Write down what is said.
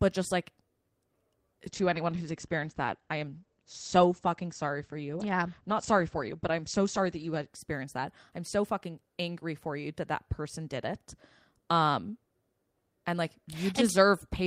but just like to anyone who's experienced that i am so fucking sorry for you yeah not sorry for you but i'm so sorry that you had experienced that i'm so fucking angry for you that that person did it um and like you deserve and,